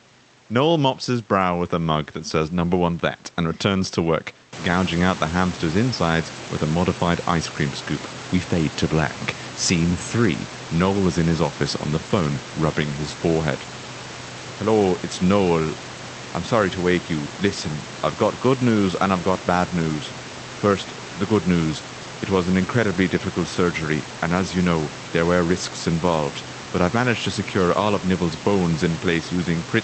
Noel mops his brow with a mug that says number one vet and returns to work, gouging out the hamster's insides with a modified ice cream scoop. We fade to black. Scene three Noel is in his office on the phone, rubbing his forehead. Hello, it's Noel. I'm sorry to wake you. Listen, I've got good news and I've got bad news. First, the good news. It was an incredibly difficult surgery, and as you know, there were risks involved, but I've managed to secure all of Nibble's bones in place using Pritt